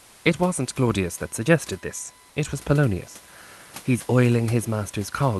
it wasn't Claudius that suggested this, it was Polonius. He's oiling his master's cogs